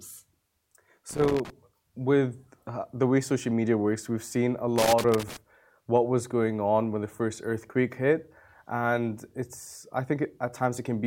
So, with uh, the way social media works, we've seen a lot of what was going on when the first earthquake hit. And it's, I think at times it can be